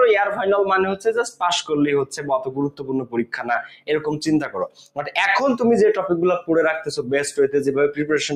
year final মানে হচ্ছে just পাশ করলেই হচ্ছে বা অত গুরুত্বপূর্ণ পরীক্ষা না এরকম চিন্তা করো বাট এখন তুমি যে টপিকগুলো পড়ে রাখতেছো বেস্ট ওয়েতে যেভাবে প্রিপারেশনটা